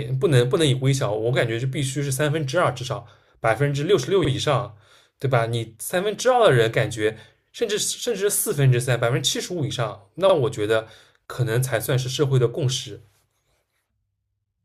不能不能以微小，我感觉是必须是三分之二至少百分之六十六以上，对吧？你三分之二的人感觉，甚至甚至四分之三，百分之七十五以上，那我觉得可能才算是社会的共识。